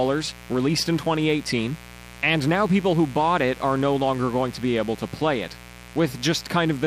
dollars, released in 2018, and now people who bought it are no longer going to be able to play it, with just kind of